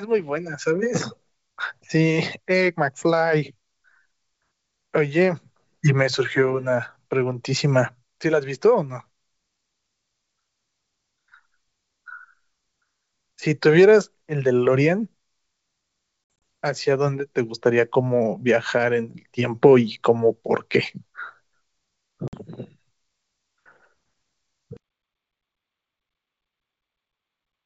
muy buena, ¿sabes? Sí, eh, McFly. Oye, y me surgió una preguntísima. ¿Sí la has visto o no? Si tuvieras el DeLorean, ¿hacia dónde te gustaría como viajar en el tiempo y como por qué?